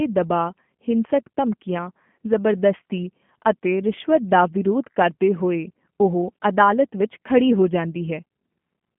ਦਬਾਅ ਹਿੰਸਕ ਧਮਕੀਆਂ, ਜ਼ਬਰਦਸਤੀ ਅਤੇ ਰਿਸ਼ਵਤ ਦਾ ਵਿਰੋਧ ਕਰਦੇ ਹੋਏ ਉਹ ਅਦਾਲਤ ਵਿੱਚ ਖੜ੍ਹੀ ਹੋ ਜਾਂਦੀ ਹੈ।